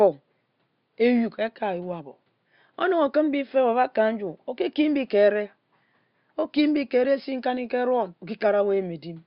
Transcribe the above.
kpor, eyok eka yue ahbor. Onok O kǝn mbi feb o bak ka nju, ki mbi ka ehre. Oki mbi ka ehre esi nkani-ka ehron, oki kare ahbor eyim-edim,